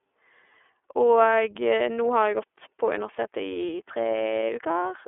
Og nå har jeg gått på universitetet i tre uker.